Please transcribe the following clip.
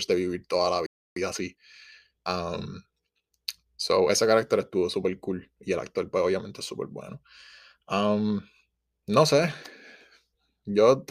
de vivir toda la vida así. Um, so, ese carácter estuvo súper cool y el actor, pues, obviamente, súper bueno. Um, no sé. Yo